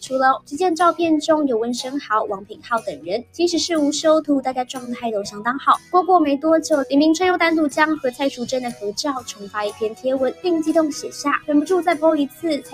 出喽。只见照片中有温升豪、王品浩等人，即使是无修图，大家状态都相当好。过过没多久，李明川又单独将和蔡淑珍的合照重发一篇贴文，并激动写下忍不住再 po 一次，蔡